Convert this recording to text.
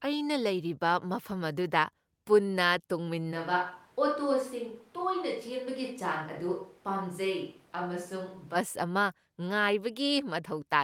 ꯑꯩꯅ ꯂꯩꯔꯤꯕ ꯃꯐꯝ ꯑꯗꯨꯗ ꯄꯨꯟꯅ ꯇꯣꯡꯃꯤꯟꯅꯕ ꯑꯣꯇꯣꯁꯤꯡ ꯇꯣꯏꯅ ꯆꯦꯟꯕꯒꯤ ꯆꯥꯡ ꯑꯗꯨ ꯄꯥꯝꯖꯩ ꯑꯃꯁꯨꯡ ꯕꯁ ꯑꯃ ꯉꯥꯏꯕꯒꯤ ꯃꯊꯧ